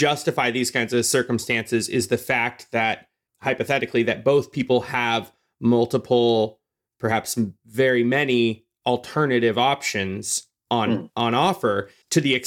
justify these kinds of circumstances is the fact that hypothetically that both people have multiple perhaps very many alternative options on mm. on offer to the